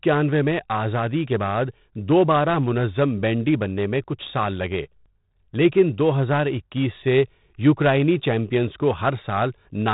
اکانوے میں آزادی کے بعد، دوبارہ منظم بینڈی بننے میں کچھ سال لگے، لیکن دو ہزار اکیس سے یوکرائنی چیمپئنز کو ہر سال